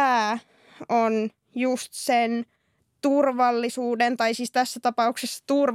tämä on just sen turvallisuuden, tai siis tässä tapauksessa